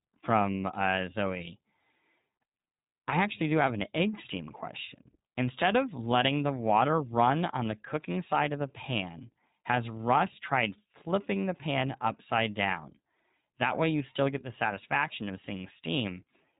from uh, Zoe. I actually do have an egg steam question. Instead of letting the water run on the cooking side of the pan, has Russ tried flipping the pan upside down? That way, you still get the satisfaction of seeing steam,